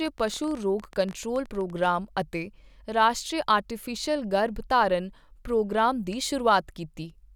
ਪਸ਼ੂ ਰੋਗ control programme ਅਤੇ ਰਾਸ਼ਟਰੀ ਆਰਟੀਫੀਸ਼ਲ ਗਰਭਧਾਰਨ ਪ੍ਰੋਗਰਾਮ ਦੀ ਸ਼ੁਰੂਆਤ ਕੀਤੀ